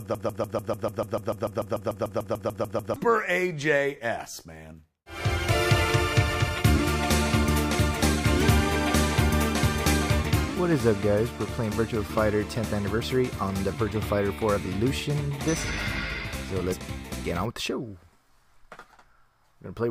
Super AJS, man. What is up, guys? We're playing Virtua Fighter 10th Anniversary on the Virtua Fighter 4 Evolution disc. So let's Get on with the show. I'm gonna play